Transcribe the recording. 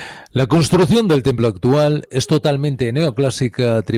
La construcción del templo actual es totalmente neoclásica